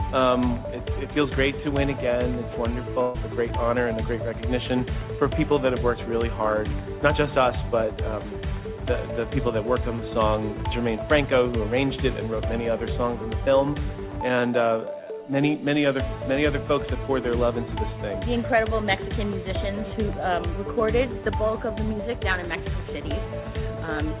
Um, it feels great to win again. It's wonderful. It's a great honor and a great recognition for people that have worked really hard. Not just us, but um, the, the, people that worked on the song, Germaine Franco, who arranged it and wrote many other songs in the film, and uh, many, many other, many other folks that poured their love into this thing. The incredible Mexican musicians who um, recorded the bulk of the music down in Mexico City. Um,